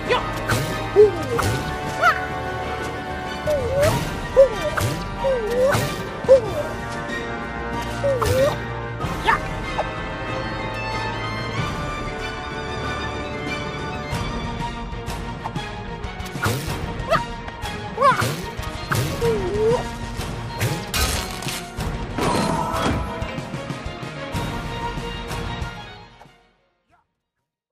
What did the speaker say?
you